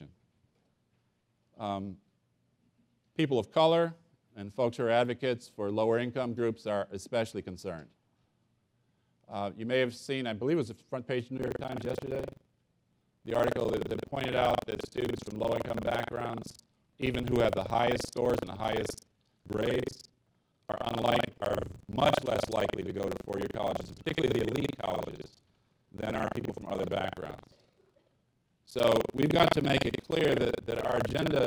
Um, people of color and folks who are advocates for lower income groups are especially concerned. Uh, you may have seen, I believe it was the front page of the New York Times yesterday, the article that, that pointed out that students from low income backgrounds, even who have the highest scores and the highest grades, are, unlike, are much less likely to go to four-year colleges, and particularly the elite colleges, than are people from other backgrounds. So we've got to make it clear that, that our agenda